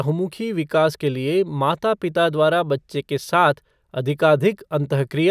चहुँमुखी विकास के लिए माता पिता द्वारा बच्चे के साथ अधिकाधिक अंतःक्रिया